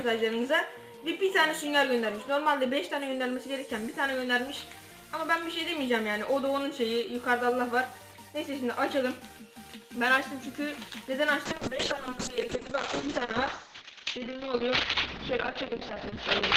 mesajlarınıza. Ve bir tane sünger göndermiş. Normalde 5 tane göndermesi gereken bir tane göndermiş. Ama ben bir şey demeyeceğim yani. O da onun şeyi. Yukarıda Allah var. Neyse şimdi açalım. Ben açtım çünkü neden açtım? 5 tane olması gerekiyordu. Baktım bir tane var. Dedim ne oluyor? Şöyle açalım isterseniz sarılımızı